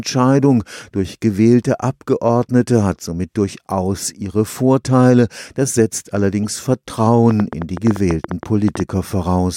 Entscheidung durch gewählte Abgeordnete hat somit durchaus ihre Vorteile, das setzt allerdings Vertrauen in die gewählten Politiker voraus.